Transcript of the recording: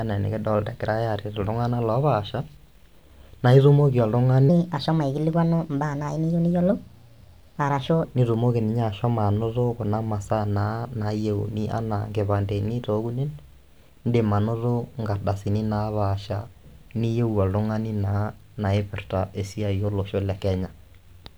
anaa enikidolta egirae aret iltung'anak lopaasha naa itumoki oltung'ani ashomo aikilikuanu imbaa naaji niyou niyiolou arashu nitumoki ninye ashomo anoto kuna masaa naa nayieuni anaa nkipandeni tokunen indim anoto inkardasini napaasha niyieu oltung'ani naa naipirrta esiai olosho le kenya.